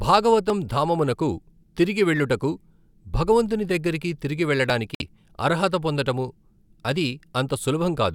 భాగవతము్ ధామమునకు తిరిగి వెళ్ళుటకు భగవంతుని దగ్గరకి తిరిగి వెళ్ళడానికి అర్హత పొందటము అది అంత సులభం కాదు.